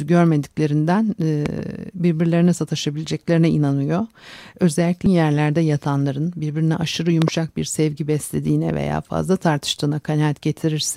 görmediklerinden e, birbirlerine sataşabileceklerine inanıyor. Özellikle yerlerde yatanların birbirine aşırı yumuşak bir sevgi beslediğine veya fazla tartıştığına kanaat getirirse